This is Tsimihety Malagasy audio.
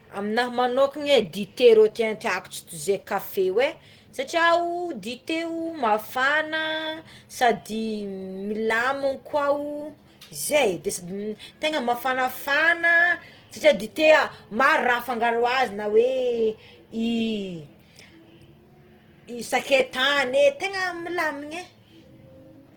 Amignahy manokane é dite rô tiatiako to iza kafe io satria dite o mafana sady milaminy koa o zay tegna mafanafana satria dite maro raha afangaro azy na oé i sakaitany e tegna milamigne.